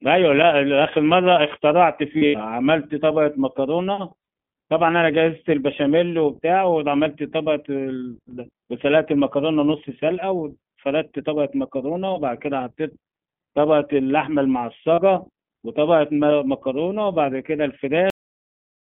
ايوه لا اخر مره اخترعت فيها عملت طبقه مكرونه طبعا انا جهزت البشاميل وبتاع وعملت طبقه ال... وسلقت المكرونه نص سلقه وفردت طبقه مكرونه وبعد كده حطيت طبقه اللحمه المعصجه وطبقه م- مكرونه وبعد كده الفراخ